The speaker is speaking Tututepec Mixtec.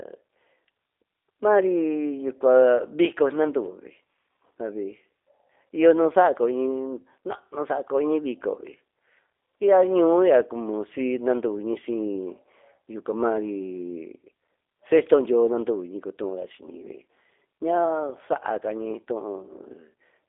mari bico siy naanduvi avi y yo nusaa coyoñi naanu saacoyoñi bicovi y ya ñuú y yañuiva siinanduvi aiy mari see stoo dyio nanduviñi cutuú cachiñi ñasaacañi tuú